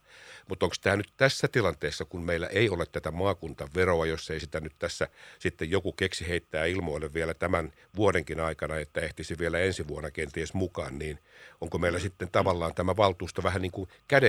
Mutta onko tämä nyt tässä tilanteessa, kun meillä ei ole tätä maakuntaveroa, jos ei sitä nyt tässä sitten joku keksi heittää ilmoille vielä tämän vuodenkin aikana, että ehtisi vielä ensi vuonna kenties mukaan, niin onko meillä sitten tavallaan tämä valtuusto vähän niin kuin kädet